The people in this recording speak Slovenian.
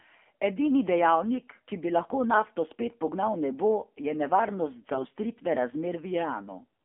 Edini dejavnik, ki bi lahko nafto spet pognal v nebo, je nevarnost zaostritve razmer v Iranu.